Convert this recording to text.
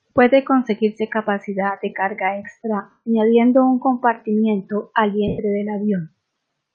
Puede conseguirse capacidad de carga extra añadiendo un compartimento al vientre del avión.